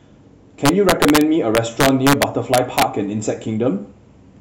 can you recommend me a restaurant near Butterfly Park and Insect Kingdom